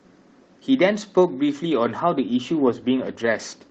he then spoke briefly on how the issue was being addressed